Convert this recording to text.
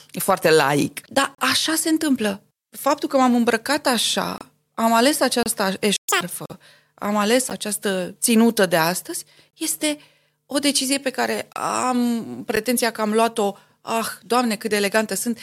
foarte laic. Dar așa se întâmplă. Faptul că m-am îmbrăcat așa, am ales această eșarfă, am ales această ținută de astăzi, este o decizie pe care am pretenția că am luat-o ah, doamne, cât de elegantă sunt,